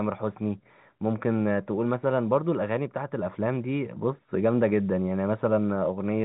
تامر حسني ممكن تقول مثلا برضو الاغاني بتاعت الافلام دي بص جامدة جدا يعني مثلا اغنية